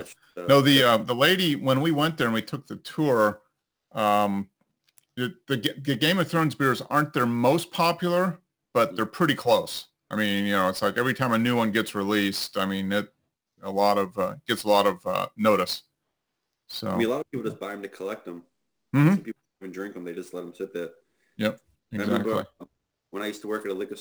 Uh, no, the uh, the lady when we went there and we took the tour, um, the, the, the Game of Thrones beers aren't their most popular, but mm. they're pretty close. I mean, you know, it's like every time a new one gets released, I mean, it a lot of uh, gets a lot of uh, notice. So I mean, a lot of people just buy them to collect them. Mm-hmm. Some people even drink them; they just let them sit there. Yep, exactly. I when I used to work at a liquor